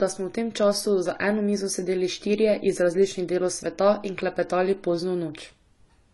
da smo v tem času za eno mizo sedeli štirje iz različnih delov sveta in klepetali pozno v noč.